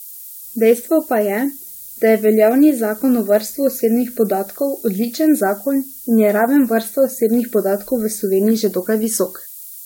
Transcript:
Dejstvo pa je, da je veljavni zakon o varstvu osebnih podatkov odličen zakon in je raven varstva osebnih podatkov v Sloveniji že dokaj visoka.